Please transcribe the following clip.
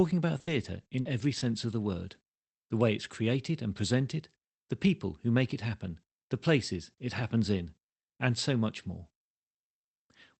talking about theatre in every sense of the word the way it's created and presented, the people who make it happen, the places it happens in, and so much more.